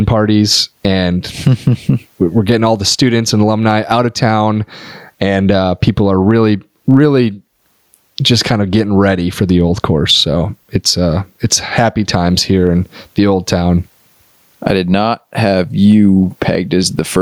parties, and we're getting all the students and alumni out of town, and uh, people are really really just kind of getting ready for the old course. So it's uh it's happy times here in the old town. I did not have you pegged as the first